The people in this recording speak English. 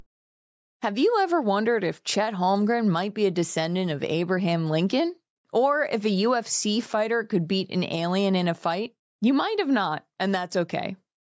Have you ever wondered if Chet Holmgren might be a descendant of Abraham Lincoln? Or if a UFC fighter could beat an alien in a fight? You might have not, and that's okay.